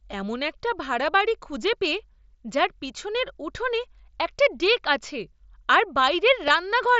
এমন একটা ভাড়া বাড়ি খুঁজে পেয়ে যার পিছনের উঠোনে একটা ডেক আছে আর বাইরের রান্নাঘর